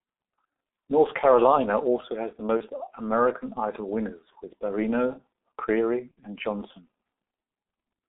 North Carolina also has the most "American Idol" winners with Barrino, McCreery, and Johnson.